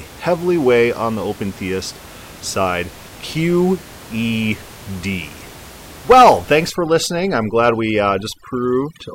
heavily weigh on the open theist side. Q E D. Well, thanks for listening. I'm glad we uh, just proved